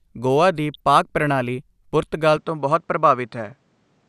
ਗੋਆ ਦੀ ਪਾਕ ਪ੍ਰਣਾਲੀ ਪੁਰਤਗਾਲ ਤੋਂ ਬਹੁਤ ਪ੍ਰਭਾਵਿਤ ਹੈ।